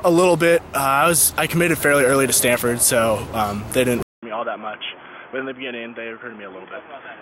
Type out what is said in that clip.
a little bit. Uh, I was I committed fairly early to Stanford, so um, they didn't recruit me all that much but in the beginning, they recruited me a little bit.